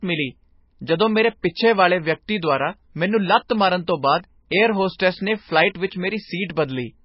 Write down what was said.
ਮਿਲੀ ਜਦੋਂ ਮੇਰੇ ਪਿੱਛੇ ਵਾਲੇ ਵਿਅਕਤੀ ਦੁਆਰਾ ਮੈਨੂੰ ਲੱਤ ਮਾਰਨ ਤੋਂ ਬਾਅਦ ਏਅਰ ਹੋਸਟੈਸ ਨੇ ਫਲਾਈਟ ਵਿੱਚ ਮੇਰੀ ਸੀਟ ਬਦਲੀ।